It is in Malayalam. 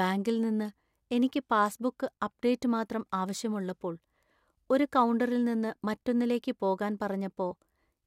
ബാങ്കിൽ നിന്ന് എനിക്ക് പാസ്‌ബുക്ക് അപ്‌ഡേറ്റ് മാത്രം ആവശ്യമുള്ളപ്പോൾ ഒരു കൗണ്ടറിൽ നിന്ന് മറ്റൊന്നിലേക്ക് പോകാൻ പറഞ്ഞപ്പോ